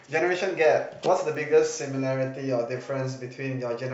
generation gap what's the biggest similarity or difference between your